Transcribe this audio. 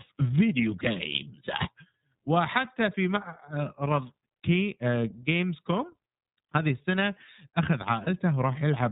اوف فيديو جيمز وحتى في معرض كي آه، جيمز كوم هذه السنه اخذ عائلته وراح يلعب